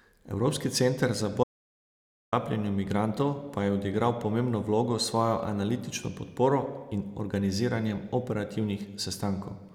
Evropski center za boj tihotapljenju migrantov pa je odigral pomembno vlogo s svojo analitično podporo in organiziranjem operativnih sestankov.